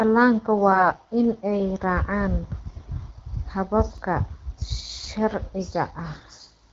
Dhallaanka waa in ay raacaan hababka sharciga ah.